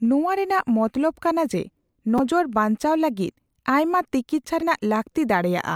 ᱱᱚᱣᱟ ᱨᱮᱱᱟᱜ ᱢᱚᱛᱞᱚᱵ ᱠᱟᱱᱟ ᱡᱮ ᱱᱚᱡᱚᱨ ᱵᱟᱝᱪᱟᱣ ᱞᱟᱹᱜᱤᱫ ᱟᱭᱢᱟ ᱛᱤᱠᱤᱪᱪᱷᱟ ᱨᱮᱱᱟᱜ ᱞᱟᱹᱠᱛᱤ ᱫᱟᱲᱮᱭᱟᱜᱼᱟ